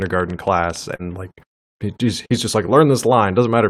kindergarten class and like he's, he's just like learn this line doesn't matter